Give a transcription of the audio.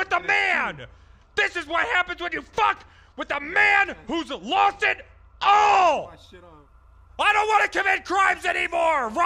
with the man. This is what happens when you fuck with a man who's lost it all. I don't want to commit crimes anymore,